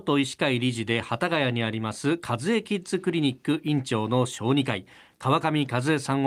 都医師会理事で幡ヶ谷にあります和江キッズクリニック院長の小児科医川上和江さん